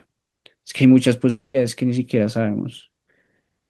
Es que hay muchas posibilidades que ni siquiera sabemos